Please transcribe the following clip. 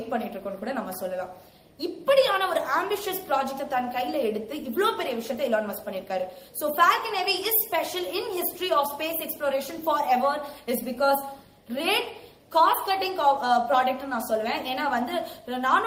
wait பண்ணிட்டு இருக்கோம்னு கூட நம்ம சொல்லலாம் இப்படியான ஒரு ஆம்பிஷியஸ் ப்ராஜெக்டை தன் கையில எடுத்து இவ்வளவு பெரிய விஷயத்தை எலான் மஸ்ட் பண்ணிருக்காரு so Falcon Heavy is special in history of space exploration for ever is because rate cost cutting product நான் சொல்லுவேன் ஏன்னா வந்து நானூறு